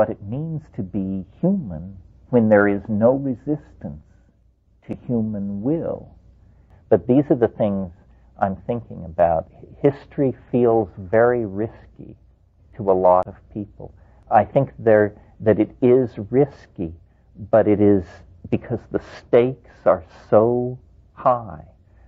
it means to be human when there is no resistance to human will. But these are the things I'm thinking about. History feels very risky to a lot of people. I think there, that it is risky, but it is because the stakes are so high.